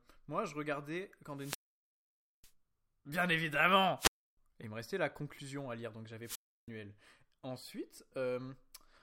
moi, je regardais bien évidemment, il me restait la conclusion à lire, donc j'avais manuel. Ensuite, euh,